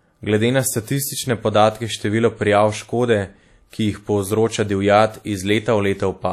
Glede na statistične podatke število prijav škode, ki jih povzroča divjad, iz leta v leto